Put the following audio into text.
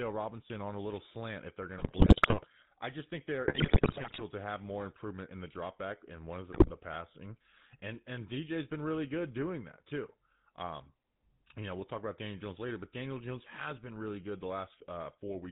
Robinson on a little slant if they're going to blitz. So I just think there is potential to have more improvement in the dropback and one is the passing, and and DJ's been really good doing that too. Um, you know, we'll talk about Daniel Jones later, but Daniel Jones has been really good the last uh, four